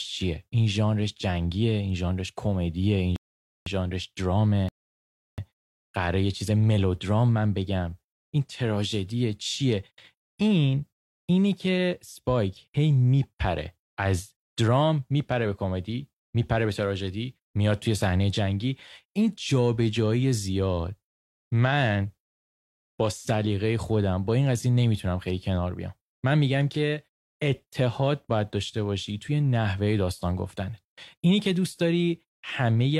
چیه این ژانرش جنگیه این ژانرش کمدیه این ژانرش درامه قراره یه چیز ملودرام من بگم این تراژدی چیه این اینی که سپایک هی میپره از درام میپره به کمدی میپره به تراژدی میاد توی صحنه جنگی این جابجایی زیاد من با سلیقه خودم با این قضیه نمیتونم خیلی کنار بیام من میگم که اتحاد باید داشته باشی توی نحوه داستان گفتن اینی که دوست داری همه